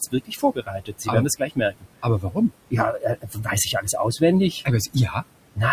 jetzt wirklich vorbereitet. Sie aber, ah. werden es gleich merken. Aber warum? Ja, äh, weiß ich alles auswendig? Aber, ja. Nein.